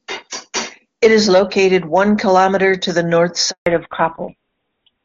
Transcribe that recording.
It is located one kilometer to the north side of koppal.